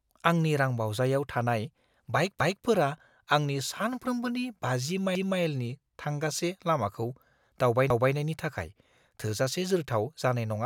आंनि रांबावजायाव थानाय बाइकफोरा आंनि सानफ्रोमबोनि 50 माइलनि थांगासे लामाखौ दावबायनायनि थाखाय थोजासे जोरथाव जानाय नङा